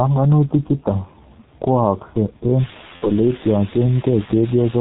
Panganutik chutok kwookse eng oleityochegei chepyosok